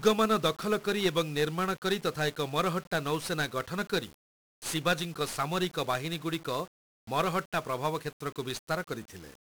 ଦୁର୍ଗମାନ ଦଖଲ କରି ଏବଂ ନିର୍ମାଣ କରି ତଥା ଏକ ମରହଟ୍ଟା ନୌସେନା ଗଠନ କରି, ଶିବାଜୀଙ୍କ ସାମରିକ ବାହିନୀଗୁଡ଼ିକ ମରହଟ୍ଟା ପ୍ରଭାବ କ୍ଷେତ୍ରକୁ ବିସ୍ତାର କରିଥିଲେ।